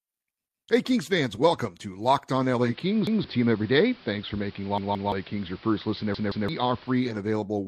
Hey, Kings fans, welcome to Locked On LA Kings, your team every day. Thanks for making Locked On LA Kings your first listen every day. We are free and available